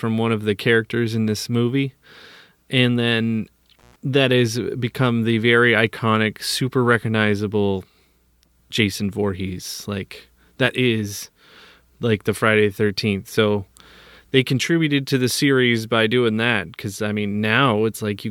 from one of the characters in this movie, and then that has become the very iconic, super recognizable Jason Voorhees. Like that is like the Friday the 13th. So they contributed to the series by doing that cuz I mean now it's like you